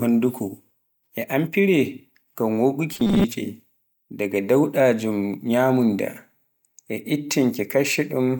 honduuko, e amfire ngam wogguku ki nyecce, daga dauda jum nyamunda e ittinki kaccuɗun